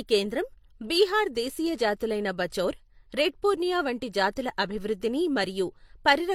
కేంద్రం బిహార్ దేశీయ జాతులైన బఛౌర్, రెడ్ పూర్ణియా వంటి జాతుల అభివృద్ధిని మరియు